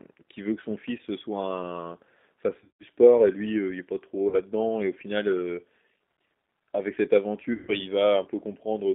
qui veut que son fils soit un, fasse sport, et lui, euh, il n'est pas trop là-dedans, et au final, euh, avec cette aventure, il va un peu comprendre